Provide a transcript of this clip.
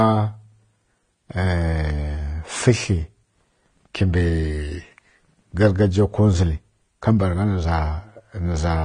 fǝ kli kimbǝ gargajiya konwdzulǝ ka mbǝragha nǝza